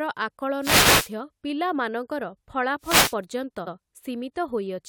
ଆକଳନ ମଧ୍ୟ ପିଲାମାନଙ୍କର ଫଳାଫଳ ପର୍ପ୍ୟନ୍ତ ସୀମିତ ହୋଇଅଛି